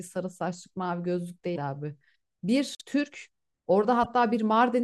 sarı saçlık mavi gözlük değil abi. Bir Türk orada hatta bir Mardinli